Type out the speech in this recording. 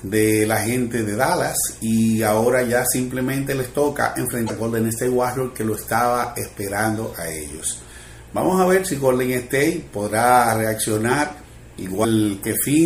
de la gente de Dallas y ahora ya simplemente les toca enfrentarse a Golden State Warriors que lo estaba esperando a ellos. Vamos a ver si Golden State podrá reaccionar igual que